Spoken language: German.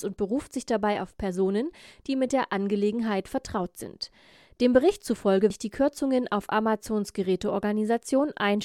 und beruft sich dabei auf Personen, die mit der Angelegenheit vertraut sind. Dem Bericht zufolge sich die Kürzungen auf Amazons Geräteorganisation